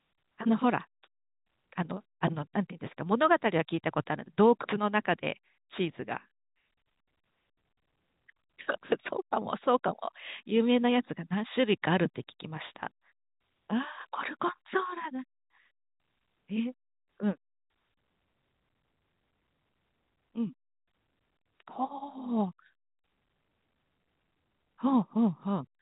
あの、ほら、あの、あの、なんていうんですか、物語は聞いたことある。洞窟の中でチーズが。そうかも、そうかも。有名なやつが何種類かあるって聞きました。ああ、ゴルゴンゾーラだ。え、うん、うん。ほう、ほう、ほう、ほう。